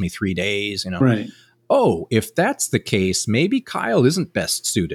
me three days, you know. Right. Oh, if that's the case, maybe Kyle isn't best suited.